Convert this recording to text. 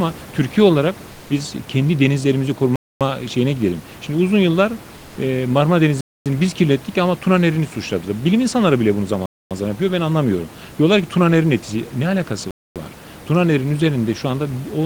ama Türkiye olarak biz kendi denizlerimizi koruma şeyine gidelim. Şimdi uzun yıllar ee, Marmara Denizi'ni biz kirlettik ama Tuna Nehri'ni suçladılar. Bilim insanları bile bunu zaman zaman yapıyor. Ben anlamıyorum. Diyorlar ki Tuna Nehri'nin etkisi. Ne alakası var? Tuna Nehri'nin üzerinde şu anda